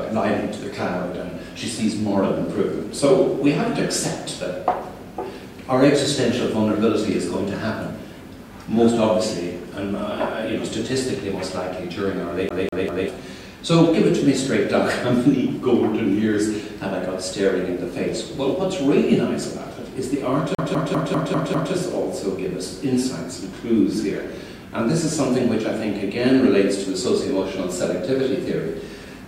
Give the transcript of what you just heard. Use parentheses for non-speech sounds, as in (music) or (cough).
light into the cloud, and she sees moral improvement. So we have to accept that our existential vulnerability is going to happen, most obviously, and uh, you know, statistically most likely during our later So give it to me straight, Doc. (laughs) How many golden years have I got staring in the face? Well, what's really nice about it is the artists also give us insights and clues here. And this is something which I think again relates to the socio-emotional selectivity theory.